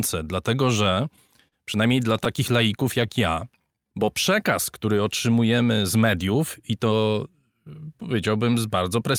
dlatego że, przynajmniej dla takich laików jak ja, bo przekaz, który otrzymujemy z mediów, i to y, powiedziałbym z bardzo